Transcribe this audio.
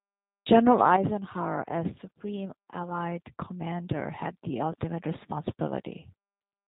General Eisenhower, as Supreme Allied Commander, had the ultimate responsibility.